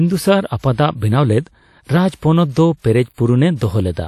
ᱵᱤᱱᱫᱩᱥᱟᱨ ᱟᱯᱛᱟᱜ ᱵᱮᱱᱟᱣ ᱞᱮᱫ ᱨᱟᱡᱽᱯᱚᱱᱚᱛ ᱫᱚ ᱯᱮᱨᱮᱡ ᱯᱩᱨᱩᱱᱮ ᱫᱚᱦᱚ ᱞᱮᱫᱟ